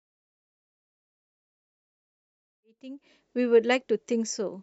seeing that Singaporeans are masters of waiting we would like to think so